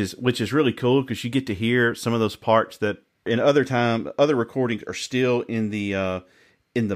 is which is really cool because you get to hear some of those parts that in other time other recordings are still in the uh, in the